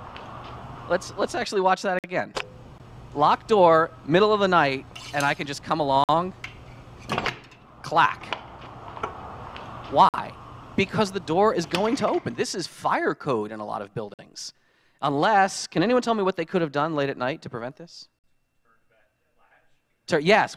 Let's, let's actually watch that again locked door, middle of the night, and I can just come along, clack. Why? Because the door is going to open. This is fire code in a lot of buildings. Unless, can anyone tell me what they could have done late at night to prevent this? Turn, yes,